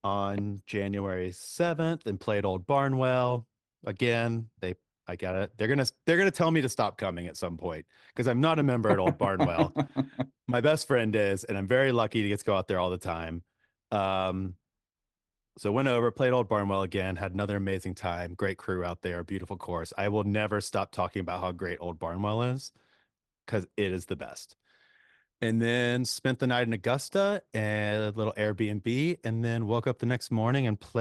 on January 7th and played Old Barnwell. Again, they I got it. They're gonna they're gonna tell me to stop coming at some point because I'm not a member at Old Barnwell. My best friend is, and I'm very lucky to get to go out there all the time. Um, so went over, played Old Barnwell again, had another amazing time. Great crew out there, beautiful course. I will never stop talking about how great Old Barnwell is because it is the best and then spent the night in Augusta and a little Airbnb, and then woke up the next morning and played